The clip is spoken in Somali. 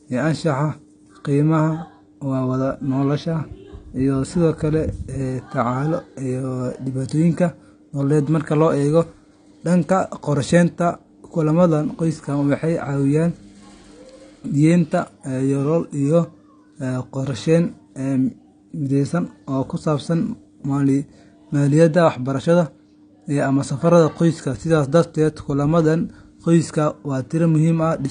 ee anshaxa waa wadha nolosha iyo sithokale madoyinka marki lo ego danka qorshenta kulamaada qoyska waxee cawiyan iyo qorsheyn mideysan oo kusabsan maliyaada ama safarada qoyska sithas darteed kulamaada qoyska waa tira muhiim